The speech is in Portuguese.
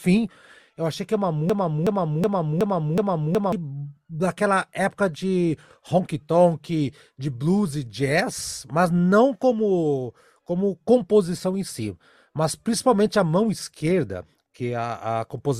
enfim, eu achei que é uma música de daquela época de honky tonk, de blues e jazz, mas não como como composição em si, mas principalmente a mão esquerda, que a, a compositora